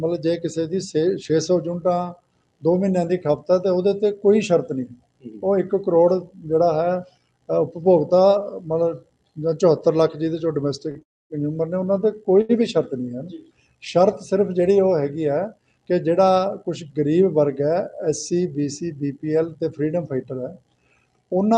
ਜੇ ਕਿਸੇ ਦੀ 600 ਜੁੰਟਾ 2 ਮਹੀਨਿਆਂ ਦੀ ਖਪਤ ਹੈ ਤੇ ਉਹਦੇ ਤੇ ਕੋਈ ਸ਼ਰਤ ਨਹੀਂ ਉਹ 1 ਕਰੋੜ ਜਿਹੜਾ ਹੈ ਉਪਭੋਗਤਾ ਮਤਲਬ 74 ਲੱਖ ਜਿਹਦੇ ਚੋਂ ਡੋਮੈਸਟਿਕ ਕੰਜ਼ੂਮਰ ਨੇ ਉਹਨਾਂ ਤੇ ਕੋਈ ਵੀ ਸ਼ਰਤ ਨਹੀਂ ਹੈ ਸ਼ਰਤ ਸਿਰਫ ਜਿਹੜੀ ਉਹ ਹੈਗੀ ਆ ਕਿ ਜਿਹੜਾ ਕੁਝ ਗਰੀਬ ਵਰਗ ਹੈ ਐਸਸੀ ਬੀਸੀ ਬੀਪੀਐਲ ਤੇ ਫਰੀडम ਫਾਈਟਰ ਹੈ ਉਹਨਾਂ